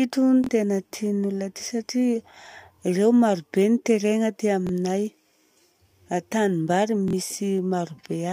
kitra zao no tena tian'olona aty satria ireo marobe ny terrain aty aminay, antanimbary misy marobe